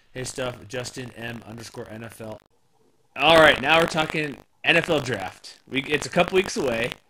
his stuff, Justin M underscore NFL. All right, now we're talking NFL draft. We, it's a couple weeks away.